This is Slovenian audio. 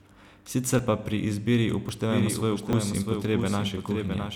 Sicer pa pri izbiri upoštevajmo svoj okus in potrebe naše kuhinje.